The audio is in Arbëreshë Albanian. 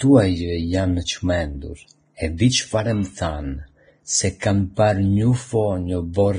tuaj janë të çmendur! E di çfarë më thanë? Se kanë parë një UFO në oborrin